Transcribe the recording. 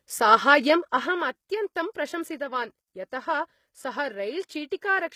साहाय्यम् अहं अत्यन्तं प्रशंसितवान् यतः सः रैल्